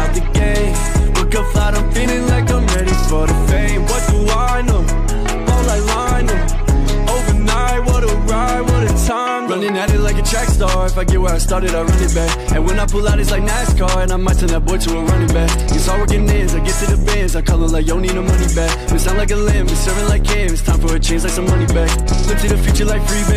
like a track star. If I get where I started, I run it back. And when I pull out, it's like NASCAR, and I might turn that boy to a running back. It's all working ends, I get to the bands. I call him like, yo, need no money back. We sound like a limb, it's serving like him. It's time for a change, like some money back. Look to the future like free